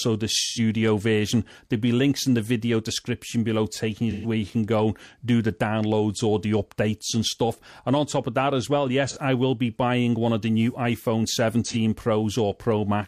the studio version. There'll be links in the video description description below taking you where you can go and do the downloads or the updates and stuff. And on top of that as well, yes, I will be buying one of the new iPhone 17 Pros or Pro